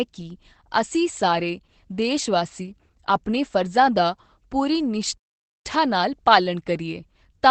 ਕਿ ਅਸੀਂ ਸਾਰੇ ਦੇਸ਼ਵਾਸੀ ਆਪਣੇ ਫ਼ਰਜ਼ਾਂ ਦਾ ਪੂਰੀ ਨਿਸ਼ਠਾ ਨਾਲ ਪਾਲਣ ਕਰੀਏ